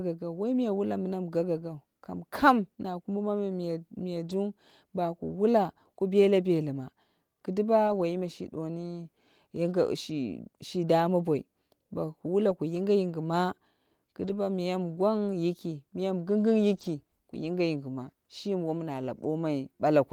gagaga wai miya wula mina mi gagaga. Kam kam na kumba mamai miya jung ba ku wula ka bele belima ki duwa woi me shi duwoni dame boi ba ka wula ka yinge yingema. Kiduwa miya mi gwang yiki, miya mi gingingha yiki ku yinge yingima shini won na kubomai bala